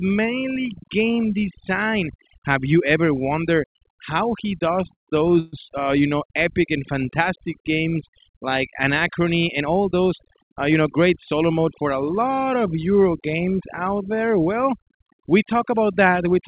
mainly game design. Have you ever wondered how he does those, uh, you know, epic and fantastic games like Anachrony and all those, uh, you know, great solo mode for a lot of Euro games out there? Well, we talk about that. We